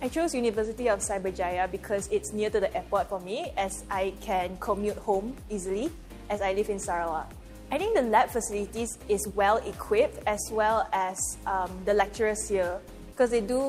I chose University of Cyberjaya because it's near to the airport for me as I can commute home easily as I live in Sarawak. I think the lab facilities is well equipped as well as um, the lecturers here because they do